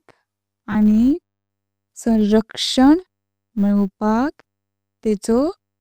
आनी सरक्षन मेलवपाक तेचो